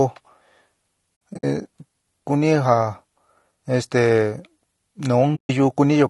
kuni ja este nun nteyu kuniyo